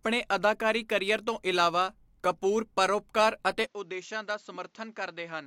ਆਪਣੇ ਅਦਾਕਾਰੀ ਕਰੀਅਰ ਤੋਂ ਇਲਾਵਾ, ਕਪੂਰ ਪਰਉਪਕਾਰ ਅਤੇ ਉਦੇਸ਼ਾਂ ਦਾ ਸਮਰਥਨ ਕਰਦੇ ਹਨ।